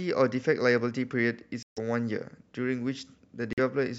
or defect liability period is one year during which the developer is